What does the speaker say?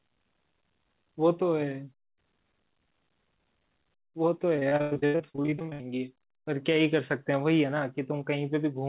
वो तो है वो तो है यार वो जगह थोड़ी तो महंगी है पर क्या ही कर सकते हैं वही है ना कि तुम कहीं पे भी घूमने